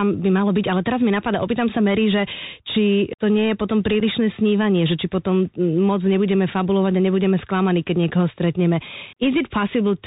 tam by malo byť. Ale teraz mi napadá, opýtam sa Mary, že či to nie je potom prílišné snívanie, že či potom moc nebudeme fabulovať a nebudeme sklamaní, keď niekoho stretneme. Is it possible